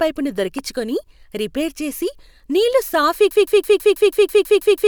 పైపును దొరికిచ్చుకొని, రిపేర్ చేసి, నీళ్ళు సాఫీగా